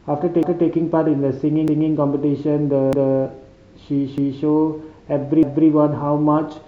after taking part in the singing competition the she showed everyone how much